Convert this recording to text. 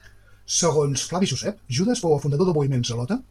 Segons Flavi Josep, Judes fou el fundador del moviment zelota